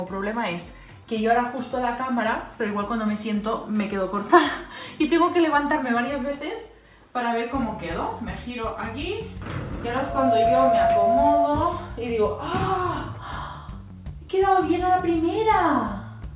problema es que yo ahora justo la cámara, pero igual cuando me siento me quedo cortada. Y tengo que levantarme varias veces para ver cómo quedo. Me giro aquí y ahora es cuando yo me acomodo y digo, ¡ah! ¡He quedado bien a la primera!